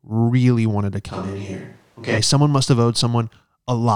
really wanted to come in here. Okay. Someone must have owed someone a lot